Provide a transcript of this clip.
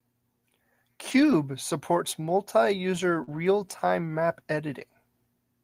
Cube supports multi-user, realtime map editing.